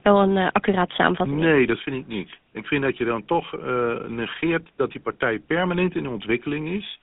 wel een uh, accurate samenvatting is. Nee, dat vind ik niet. Ik vind dat je dan toch eh, negeert dat die partij permanent in ontwikkeling is.